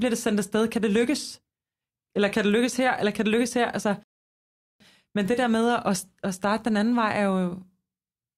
bliver det sendt afsted. Kan det lykkes? Eller kan det lykkes her? Eller kan det lykkes her? Altså, men det der med at, at starte den anden vej, er jo,